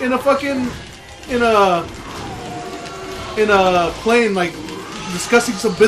in a fucking in a in a plane, like discussing some